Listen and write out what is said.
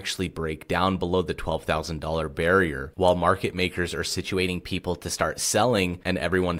actually break down below the $12,000 barrier, while market makers are situating people to start selling and everyone